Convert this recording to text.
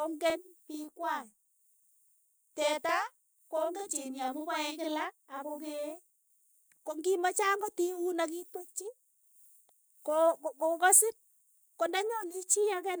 kong'en piik kwai, teta kong'en chiit nyi amu pae kila ako keei, ko ng'imache ang'ot iuun akitwekchi ko- ko- kasiin, ko ndanyoni chii ake